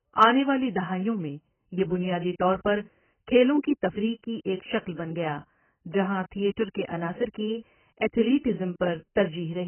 آنے والی دہائیوں میں، یہ بنیادی طور پر کھیلوں کی تفریح کی ایک شکل بن گیا، جہاں تھیٹر کے عناصر کی ایتھلیٹزم پر ترجیح